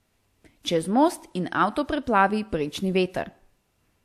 Čez most, in avto preplavi prečni veter.